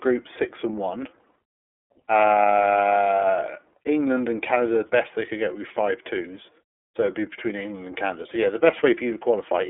group 6 and 1. Uh, England and Canada, the best they could get with five twos. So it'd be between England and Canada. So yeah, the best way for you to qualify